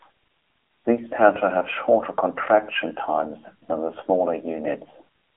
These tend to have shorter contraction times than the smaller units.